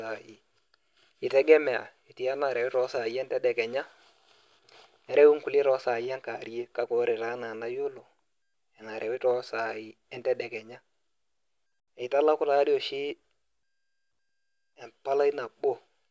saai itegemea, etii enarewi too sai entedekenya, nerewi nkulie too sai enkewarie, kake ore taa enaa enayiolo enarewi too saai entedekenya, enkop taa dii oshi empalai nabo